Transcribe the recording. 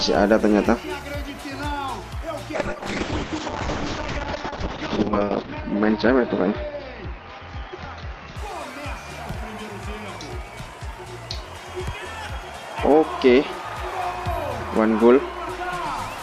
masih ada ternyata. Dua main cewek tuh kan. Oke. Okay. One goal.